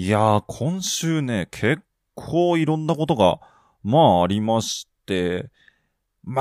やー、今週ね、結構いろんなことが、まあありまして、ま